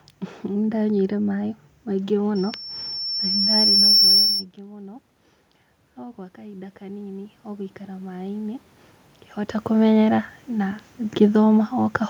nĩ ndanyuire maĩ maingĩ mũno na nĩ ndarĩ na guoya mũingĩ mũno, no gwa kahinda kanini o gũikara maĩ-inĩ ngĩhota kũmenyera na ngĩthoma o